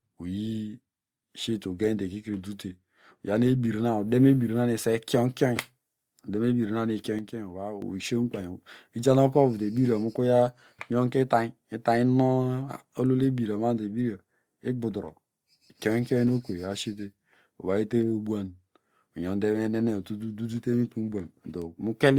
uyislie ugende ikikre idute uyaw nebirna uden eborna lkionkion lwamuslie. mu ukpany ikru, itanyn nu ikionkion okwey unyode ubuan uyonde inwi enene uturu dudute imipyu ubuan dọ mukel mu